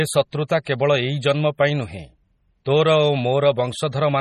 ଏ ଶତୃତା କେବଳ ଏଇ ଜନ୍ମପାଇଁ ନୁହେଁ, ତୋର ଓ ମୋର ବଂଶଧରମାନଙ୍କ